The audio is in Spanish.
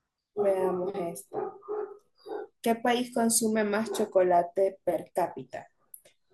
veamos esta. ¿Qué país consume más chocolate per cápita?